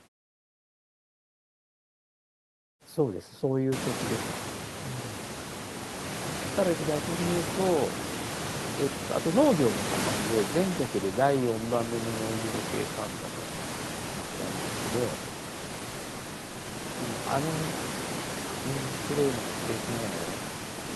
て。そうです。そういう土地です。うん。ただ逆に言うと、えっと、あと農業も盛んで、全国で第4番目の農業生産高の自治体なんですけど、うん、あの辺、ユークレーの、えっとね、意